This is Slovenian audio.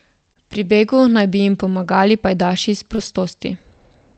Pri begu naj bi jim pomagali pajdaši s prostosti.